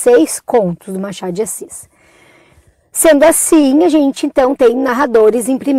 contos do Machado de Assis. Sendo assim, a gente então tem narradores em